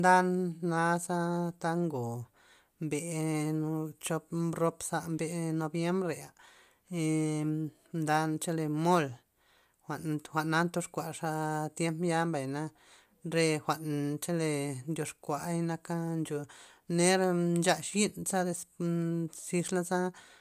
mdan naza' ta ngo mbe chop mbrop za mbe noviembre'a em mdan chole mol, jwa'n jwa'na mdox kuan xa tiemp ya mbay na re jwa'n chole ndyuxkuay naka ncho nera nchax yi'n za des zisla